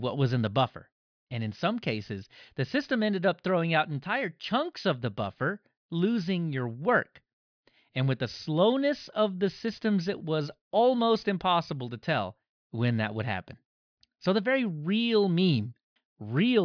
what was in the buffer. And in some cases, the system ended up throwing out entire chunks of the buffer, losing your work. And with the slowness of the systems, it was almost impossible to tell when that would happen. So the very real meme Real